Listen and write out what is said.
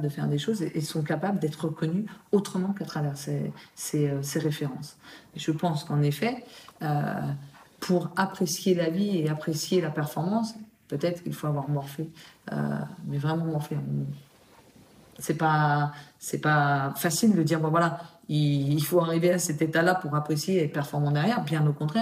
de faire des choses et, sont capables d'être reconnus autrement qu'à travers ces, euh, références. Et je pense qu'en effet, euh, pour apprécier la vie et apprécier la performance, peut-être qu'il faut avoir morphé, mais vraiment morphé. C'est pas, c'est pas facile de dire, bon voilà, il, faut arriver à cet état-là pour apprécier et performer en arrière. Bien au contraire,